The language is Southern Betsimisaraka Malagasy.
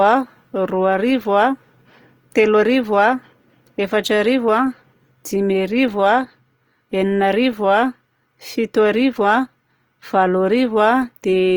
a, roa arivo a, telo arivo a, efatra arivo a, dimy arivo a, enina arivo a, fito arivo a, valo arivo a, dia